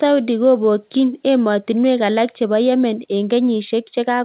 Saudi kopokyin emotinwek alak chepoo Yemen eng kenyisiek